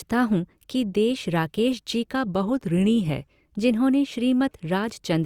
हूँ कि देश राकेश जी का बहुत ऋणी है जिन्होंने श्रीमद् राजचंद्रजी